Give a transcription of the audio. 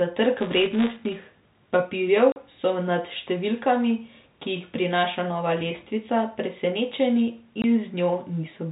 za trg vrednostnih papirjev so nad številkami, ki jih prinaša nova lestvica presenečeni in z njo niso